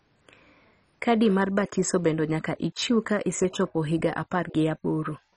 kadi mar batiso bendo nyaka ichiw ka isechopo higa apar gi aboro